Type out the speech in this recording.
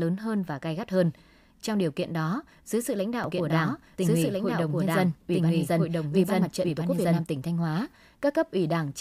lớn hơn và gai gắt hơn. Trong điều kiện đó, dưới sự lãnh đạo của Đảng, tỉnh ủy, hội đồng nhân dân, ủy ban nhân dân, ủy ban mặt trận tổ quốc Việt Nam tỉnh Thanh Hóa, các cấp ủy đảng,